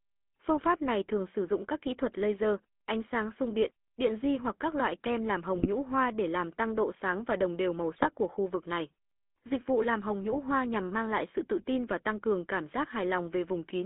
Phương pháp này thường sử dụng các kỹ thuật laser, ánh sáng sung điện, điện di hoặc các loại kem làm hồng nhũ hoa để làm tăng độ sáng và đồng đều màu sắc của khu vực này. Dịch vụ làm hồng nhũ hoa nhằm mang lại sự tự tin và tăng cường cảm giác hài lòng về vùng kín